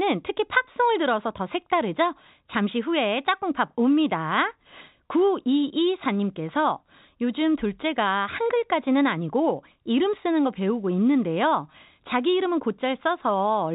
특히 팝송을 들어서 더 색다르죠? 잠시 후에 짝꿍팝 옵니다. 9224님께서 요즘 둘째가 한글까지는 아니고 이름 쓰는 거 배우고 있는데요. 자기 이름은 곧잘 써서